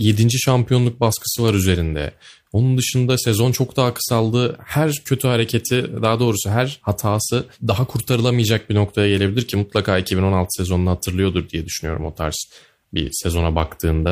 7. şampiyonluk baskısı var üzerinde. Onun dışında sezon çok daha kısaldı. Her kötü hareketi, daha doğrusu her hatası daha kurtarılamayacak bir noktaya gelebilir ki mutlaka 2016 sezonunu hatırlıyordur diye düşünüyorum o tarz bir sezona baktığında.